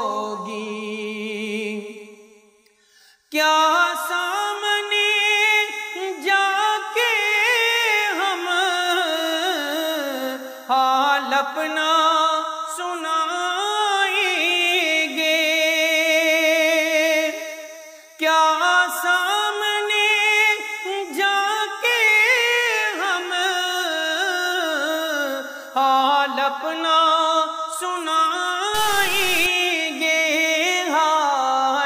ہوگی اپنا گے کیا سامنے جا کے ہم اپنا